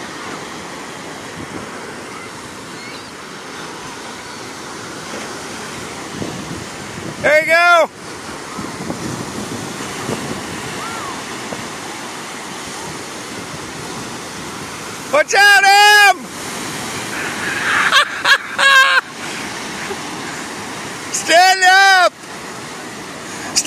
There you go! Watch out!